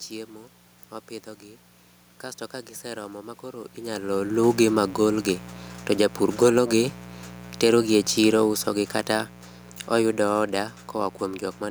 chiemo, opidhogi kasto kagise romo ma koro inyalo luwgi magolgi to japur gologi otero gi echiro kata oyudo order kuom jok